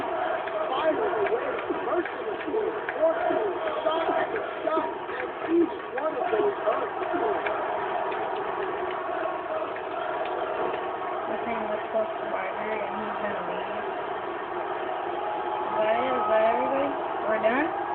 The thing was close and he's going to leave.